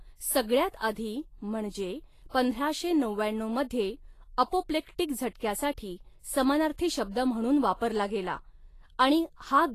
सगळ्यात आधी म्हणजे पंधराशे नवव्याण्णऊ मध्ये अपोप्लेक्टिक झटक्यासाठी समानार्थी शब्द म्हणून वापरला गेला आणि हा